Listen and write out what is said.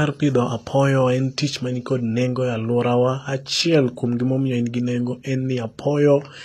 mar pidho apoyo en tich manikod nengo e alworawa. Achiel kuom gimomiyo en gi nengo en ni apoyo